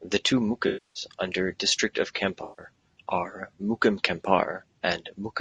The two Mukims under District of Kampar are Mukim Kampar and Mukim